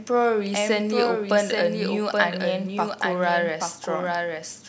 Amparo recently opened a new Onion Pakora restaurant